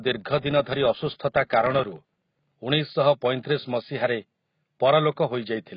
ଦୀର୍ଘ ଦିନ ଧରି ଅସୁସ୍ଥତା କାରଣରୁ ଉଣେଇଶଶହପଇଁତିରିଶ ମସିହାରେ ପରଲୋକ ହୋଇଯାଇଥିଲା